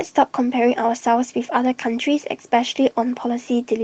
let's stop comparing ourselves with other countries especially on policy